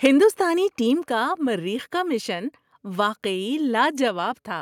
ہندوستانی ٹیم کا مریخ کا مشن واقعی لا جواب تھا!